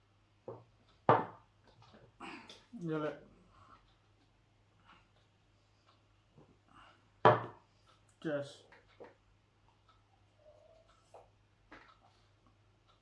Yes.